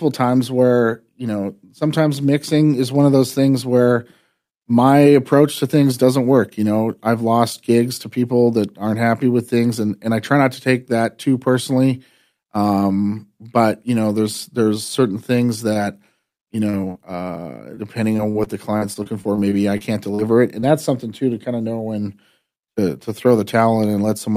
times where you know sometimes mixing is one of those things where my approach to things doesn't work. You know, I've lost gigs to people that aren't happy with things, and and I try not to take that too personally. Um, but you know, there's there's certain things that you know, uh, depending on what the client's looking for, maybe I can't deliver it, and that's something too to kind of know when to to throw the towel in and let someone